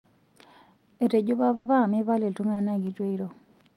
etejo papa mepal iltunganak itu iro